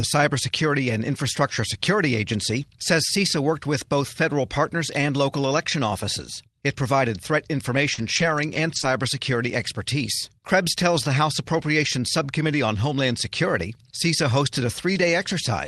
Cybersecurity and Infrastructure Security Agency, says CISA worked with both federal partners and local election offices. It provided threat information sharing and cybersecurity expertise. Krebs tells the House Appropriations Subcommittee on Homeland Security CISA hosted a three day exercise